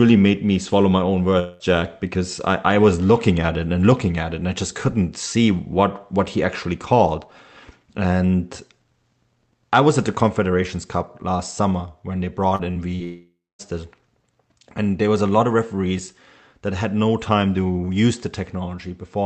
really made me swallow my own words, Jack, because I, I was looking at it and looking at it, and I just couldn't see what what he actually called. And I was at the Confederations Cup last summer when they brought in VR it and there was a lot of referees that had no time to use the technology